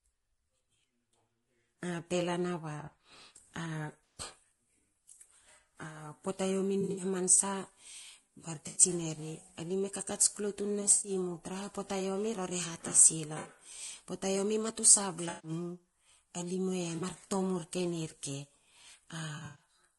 bte lana pota yominue hamansa ba rori te tsineri a limu e kakats klo tun nasimu traha pota yomi rori hati silam. Pota yomi. matu sabsala mu. alimu e mar koto umu i rke ni rke